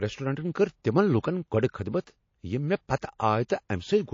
ریسٹورانٹن کٔر تمن لوٗکن گۄڈ خدمت یم مےٚ پتہٕ آیہ تہٕ امہ سۭتۍ